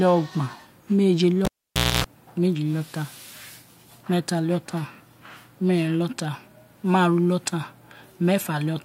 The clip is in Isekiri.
meeje-le-ogban, meji-le-ota, meeta-le-ota, meeren-le-ota, maaru-le-ota, meefa-le-ota,